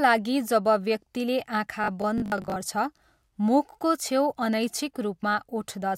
लागि जब व्यक्तिले आँखा बन्द गर्छ, मुखको छेउ अनैच्छिक रूपमा उठ्दछ।